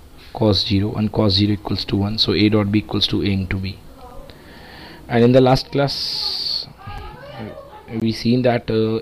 cos 0 and cos 0 equals to 1 so a dot b equals to a into b and in the last class we seen that uh,